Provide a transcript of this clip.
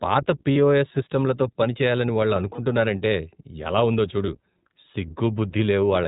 పాత పిఓఎస్ సిస్టంలతో పనిచేయాలని వాళ్ళు అనుకుంటున్నారంటే ఎలా ఉందో చూడు. సిగ్గు, బుద్ది లేవు వాళ్ళకి!